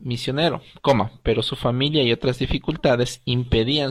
misionero, pero su familia y otras dificultades impedían su